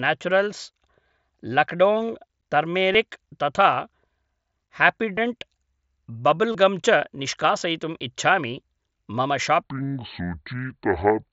Naturals Lakadong turmeric तथा Happydent bubble gum च निष्कासयितुम् इच्छामि, मम शाप्पिङ्ग् सूचीतः